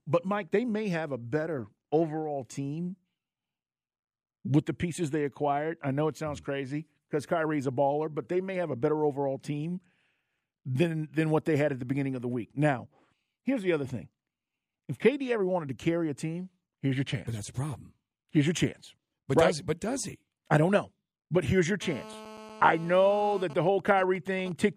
But, Mike, they may have a better overall team with the pieces they acquired. I know it sounds mm. crazy because Kyrie's a baller, but they may have a better overall team than, than what they had at the beginning of the week. Now, here's the other thing if KD ever wanted to carry a team, here's your chance. But that's a problem. Here's your chance. But right? does but does he? I don't know. But here's your chance. I know that the whole Kyrie thing ticked